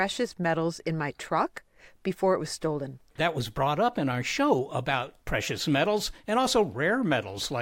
precious metals in my truck before it was stolen. That was brought up in our show about precious metals and also rare metals,